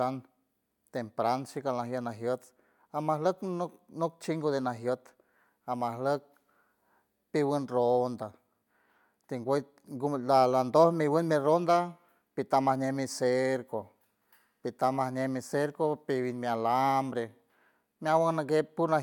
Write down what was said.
tempran najiet amajleck nok- nok chingo de najiet amajleck piwen ronda tingüey la- landoj mi weñ mi ronda pitaj majñe mi cerco pita majñe mi cerco piwen mi alambre meawan ajguey pur